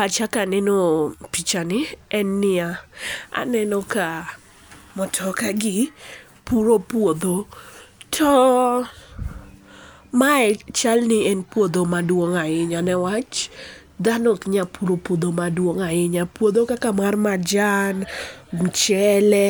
pacha kaneno picha ni en niya, aneno ka mutoka gi puro puodho to mae chalni en puodho maduong'. Dhano ok nyal puro puodho maduong' ahinya, puodho kaka mar majan, muchele